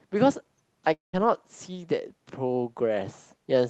because I cannot see that progress you